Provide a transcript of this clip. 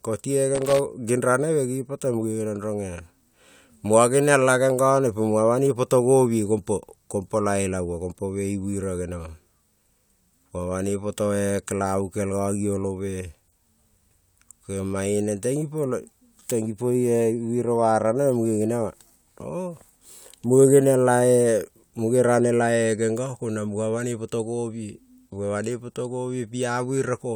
Ranebe ne po teng muna genion la nenone muna banoi poto nomi gompo l buere me genem omana ko banoi poto kelabu ni oio me to mane nenteng ipo i buere wa nen ning ranebe o mune, genion la gen go ko poto nomie pi a buere kong